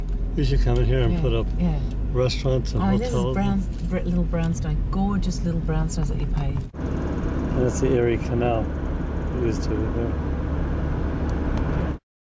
We should come in here and yeah, put up yeah. restaurants and oh, hotels. This is brown, little brownstone, gorgeous little brownstones that you pay. And that's the Erie Canal. It used to be there.